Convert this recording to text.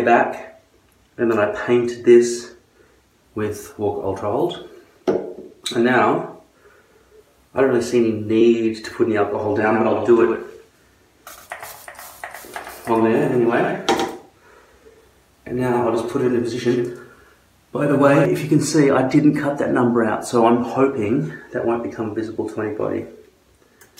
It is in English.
back, and then I painted this with Walk Ultra Hold. And now, I don't really see any need to put any alcohol down, but I'll do it on there anyway. And now I'll just put it in position. By the way, if you can see, I didn't cut that number out, so I'm hoping that won't become visible to anybody.